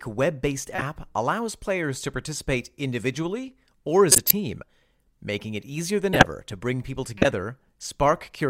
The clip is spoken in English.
web based app allows players to participate individually or as a team, making it easier than ever to bring people together, spark